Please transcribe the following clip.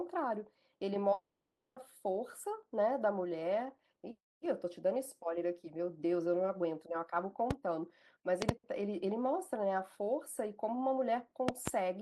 contrário, ele mostra força, né, da mulher. E e eu tô te dando spoiler aqui, meu Deus, eu não aguento, né? Eu acabo contando. Mas ele, ele, ele mostra, né, a força e como uma mulher consegue,